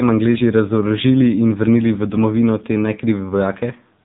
Angleži razorožili in vrnili v domovino te nekrive vojake?